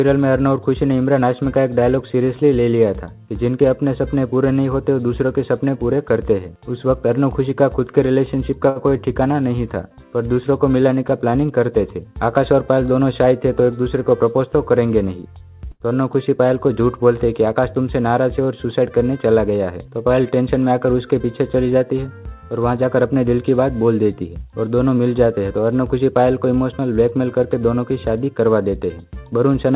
serial में अरना और खुशी ने इमरान हाशमी का एक डायलॉग सीरियसली ले लिया था कि जिनके अपने सपने पूरे नहीं होते वो दूसरों के सपने पूरे करते हैं उस वक्त अरना खुशी का खुद के रिलेशनशिप का कोई ठिकाना नहीं था पर दूसरों को मिलाने का प्लानिंग करते थे आकाश और पायल दोनों शायद थे तो एक दूसरे को प्रपोज तो करेंगे नहीं तो अरनव खुशी पायल को झूठ बोलते कि आकाश तुमसे नाराज है और सुसाइड करने चला गया है तो पायल टेंशन में आकर उसके पीछे चली जाती है और वहाँ जाकर अपने दिल की बात बोल देती है और दोनों मिल जाते हैं तो अर्नव खुशी पायल को इमोशनल ब्लैकमेल करके दोनों की शादी करवा देते हैं वरुण शनाई